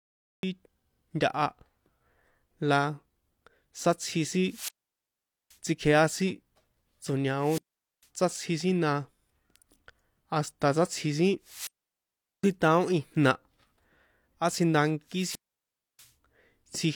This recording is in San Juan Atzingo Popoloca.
ri ntaha a la sátsji sin tsikjea sin tso̱ñao sátsji sin na hasta sátsji̱ sin chrítaon ijna̱ átsjindankí tsjiji